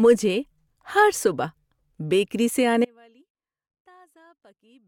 مجھے ہر صبح بیکری سے آنے